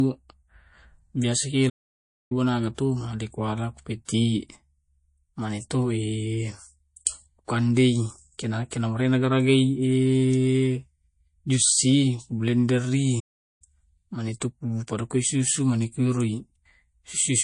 Biasa ki buah naga tu male kuala ku peti, mane tu eh kuandei. Kena kena ro ki garagai jussi, belender i, manetu kui parokkoi susu, mane kui roi